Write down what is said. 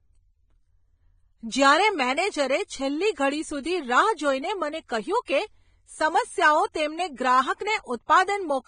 જ્યારે મેનેજરે છેલ્લી ઘડી સુધી રાહ જોઈને મને કહ્યું કે સમસ્યાઓ તેમને ગ્રાહકને ઉત્પાદન